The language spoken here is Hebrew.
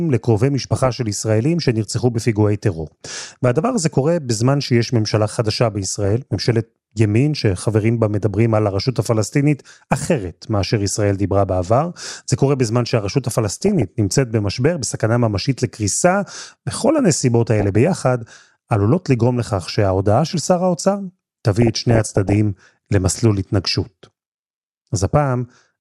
לקרובי משפחה של ישראלים שנרצחו בפיגועי טרור. והדבר הזה קורה בזמן שיש ממשלה חדשה בישראל, ממשלת ימין שחברים בה מדברים על הרשות הפלסטינית אחרת מאשר ישראל דיברה בעבר. זה קורה בזמן שהרשות הפלסטינית נמצאת במשבר, בסכנה ממשית לקריסה, וכל הנסיבות האלה ביחד. עלולות לגרום לכך שההודעה של שר האוצר תביא את שני הצדדים למסלול התנגשות. אז הפעם